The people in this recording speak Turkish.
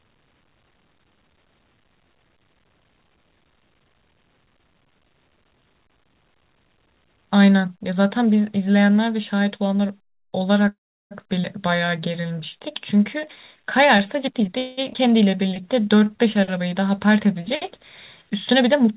Aynen. Ya zaten biz izleyenler ve şahit olanlar olarak bile bayağı gerilmiştik. Çünkü kayarsa ciddi ciddi kendiyle birlikte dört beş arabayı daha pert edecek. Üstüne bir de